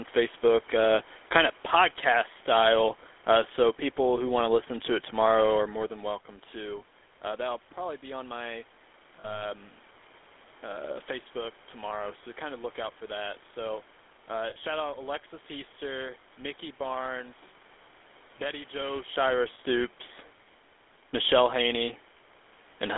Facebook, uh, kind of podcast style. Uh, so people who want to listen to it tomorrow are more than welcome to. Uh, that'll probably be on my um, uh, Facebook tomorrow. So kind of look out for that. So uh, shout out Alexis Heaster, Mickey Barnes, Betty Joe Shira Stoops, Michelle Haney, and